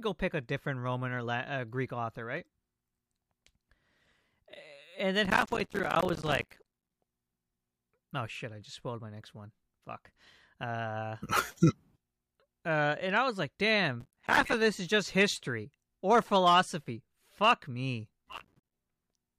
go pick a different roman or La- uh, greek author right and then halfway through, I was like, "Oh shit! I just spoiled my next one. Fuck." Uh, uh, and I was like, "Damn! Half of this is just history or philosophy. Fuck me."